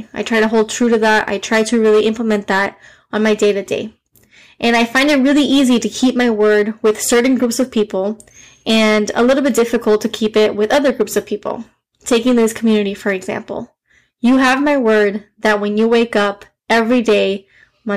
I try to hold true to that. I try to really implement that on my day to day. And I find it really easy to keep my word with certain groups of people and a little bit difficult to keep it with other groups of people. Taking this community, for example, you have my word that when you wake up every day,